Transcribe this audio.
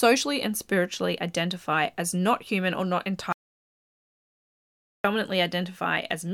socially and spiritually identify as not human or not entirely predominantly identify as